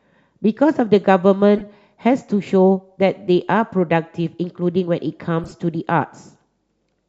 because of the government has to show that they are productive including when it comes to the arts